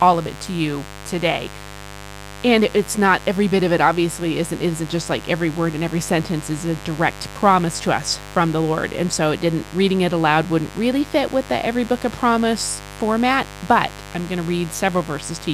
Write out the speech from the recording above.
all of it to you today. And it's not every bit of it obviously isn't isn't just like every word and every sentence is a direct promise to us from the Lord. And so it didn't reading it aloud wouldn't really fit with the every book of promise format, but I'm going to read several verses to